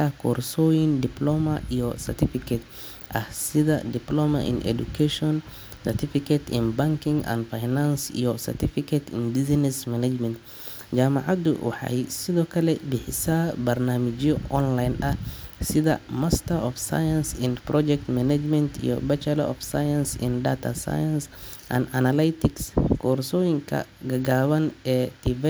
koorsooyin diploma iyo certificate ah sida Diploma in Education (Science), Certificate in Banking and Finance, iyo Certificate in Business Management . Jaamacaddu waxay sidoo kale bixisaa barnaamijyo online ah sida Master of Science in Project Management iyo Bachelor of Science in Data Science and Analytics . Koorsooyinka gaagaaban ee TVET